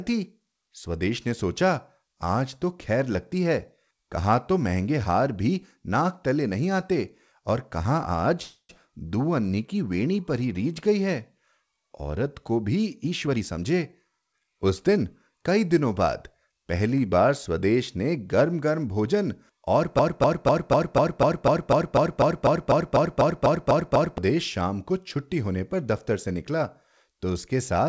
थी स्वदेश ने सोचा आज तो खैर लगती है कहा तो महंगे हार भी नाक तले नहीं आते और कहा आज दू अन्नी की वेणी पर ही रीझ गई है औरत को भी ईश्वरी समझे उस दिन कई दिनों बाद पहली बार स्वदेश ने गर्म गर्म भोजन और स्वदेश शाम को छुट्टी होने पर दफ्तर से निकला तो उसके साथ